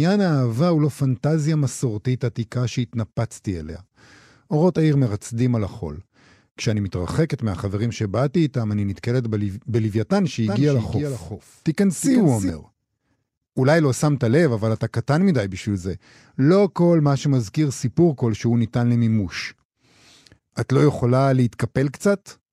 עניין האהבה הוא לא פנטזיה מסורתית עתיקה שהתנפצתי אליה. אורות העיר מרצדים על החול. כשאני מתרחקת מהחברים שבאתי איתם, אני נתקלת בלוויתן שהגיע לחוף. תיכנסי, הוא אומר. אולי לא שמת לב, אבל אתה קטן מדי בשביל זה. לא כל מה שמזכיר סיפור כלשהו ניתן למימוש. את לא יכולה להתקפל קצת?